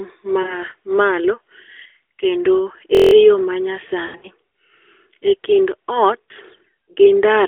ma malo, kendo eyo ma nyasani. E kind ot gi ndara